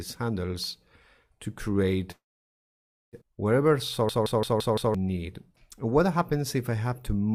these handles to create whatever surface need. What happens if I have to